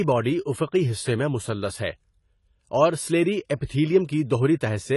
body افقی حصے میں مثلث ہے اور سلیری اپیتھیلیم کی دوہری تہہ سے